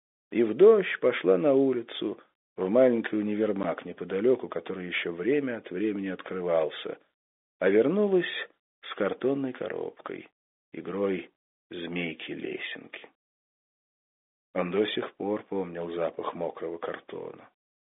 И в дождь пошла на улицу — в маленький универмаг неподалеку, который еще время от времени открывался, а вернулась с картонной коробкой, игрой «Змейки-лесенки». Он до сих пор помнил запах мокрого картона.